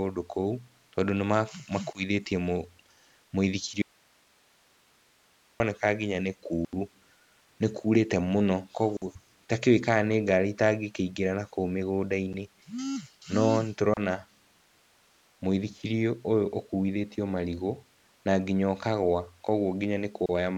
kũndũ kũu tondũ nĩmakuithĩtie mũithikiri Nĩkuroneka nginya nĩ kuru nĩkurĩte mũno koguo itakĩũe kana nĩ ngari itangĩkĩingĩra na kũu mĩgũnda-inĩ. No nĩtũrona mũithikiri ũyũ ũkuithĩtio marigũ na nginya ũkagwa koguo nginya nĩ kũwoya